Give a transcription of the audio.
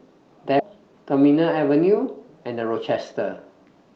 Depot Terminal Avenue and The Rochester